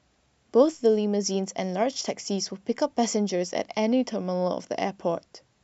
both the limousines and large taxis will pick up passengers at any terminal of the airport